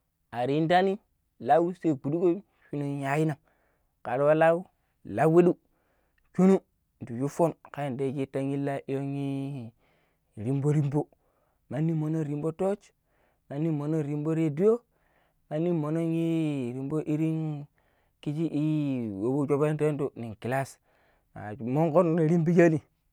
argbudaanim lau sai fudu wudim, fudin yayi nan kar nwa lau lauwiu ndi shuppon, ka yadda shir illo i rimbo-rimbo, mandi munun rimbo mandi munun rimbo i.i wu kiji i shovaani ando i glass ma munkon rimbishaani